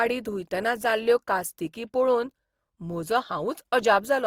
गाडी धुयतना जाल्ल्यो कास्तिकी पळोवन म्हजो हांवूंच अजाप जालों.